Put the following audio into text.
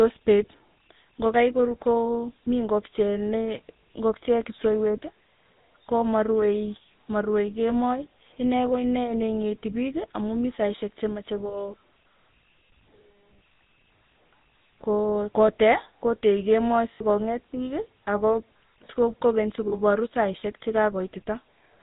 peet, ng'okaik ko mii ngokchee ne ngokchee kipsoywet ii, komarue maruey kemoi, inee ko inee neing'eti piik amu mii saishek che meche ko- ko- ko kotee, koteei kemoi sokong'et piik, ako siko kokeny sokoparu saishek chikakoitita.